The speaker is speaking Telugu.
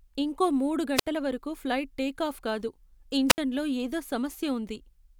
ఇంకో మూడు గంటల వరకు ఫ్లైట్ టేకాఫ్ కాదు. ఇంజన్లో ఏదో సమస్య ఉంది.